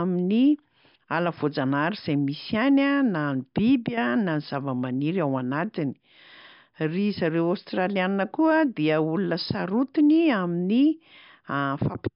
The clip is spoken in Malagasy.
amin'ny ala voajanahary zay misy any a na biby a na zava-maniry ao anatiny. Ry zareo aostraliana koa dia olona sarotiny amin'ny